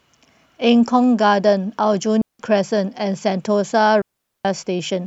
Eng Kong Garden Aljunied Crescent and Sentosa Station